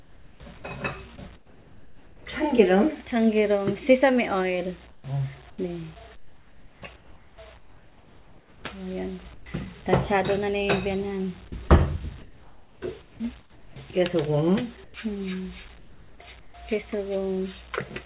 참기름. 참기름, 시사미 오일. 어. 네. O, yan. Tatsado na na yung biyanan. Kesugong. Hmm. Kesugong.